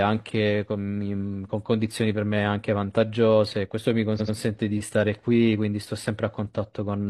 anche con, in- con condizioni per me anche vantaggiose. Questo mi consente di stare qui, quindi sto sempre a contatto con,